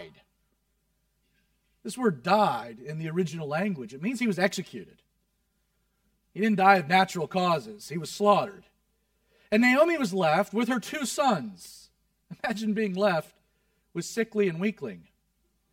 This word died in the original language, it means he was executed. He didn't die of natural causes, he was slaughtered. And Naomi was left with her two sons. Imagine being left with sickly and weakling.